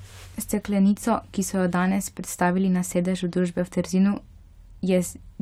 Steklenico, ki so jo danes predstavili na sedežu družbe v Trzinu, je z